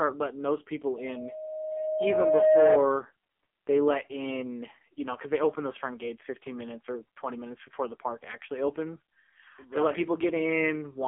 start letting those people in, even before they let in. You know, because they open those front gates 15 minutes or 20 minutes before the park actually opens. Right. To let people get in,